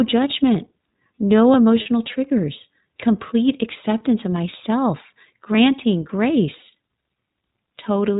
judgment, no emotional triggers, complete acceptance of myself, granting grace. Totally